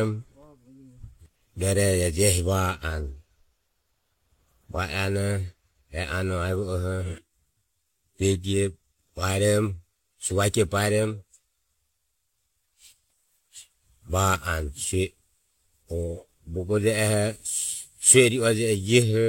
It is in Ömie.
rueroho ehi va anue. Va iranoho e anue aevo ioho begioho baeromo suvaike baeromo va anue sue e. Bogo je oho sue e ri o je oho e ioho